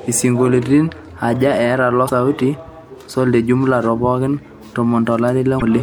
isionkoliotin aaja eeta loo sauti sol te jumla too pooki tomon tolari le ng+'ole